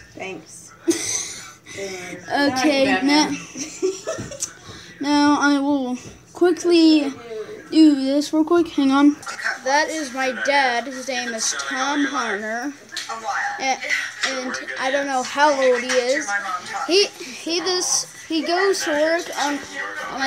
Thanks. okay, now, now I will quickly do this real quick. Hang on. That is my dad. His name is Tom Harner. And, and I don't know how old he is. He he this he goes to work on,